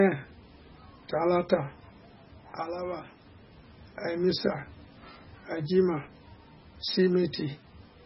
tálatá, álabá, aimisá, aijima, simiti,